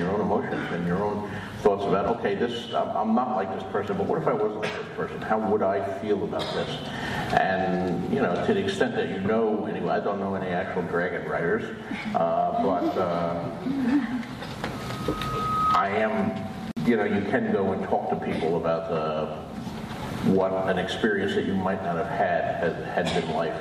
your own emotions and your own thoughts about, okay, this I'm not like this person, but what if I was like this person? How would I feel about this? And, you know, to the extent that you know, anyway, I don't know any actual dragon riders, uh, but uh, I am, you know, you can go and talk to people about the uh, what an experience that you might not have had had, had been life.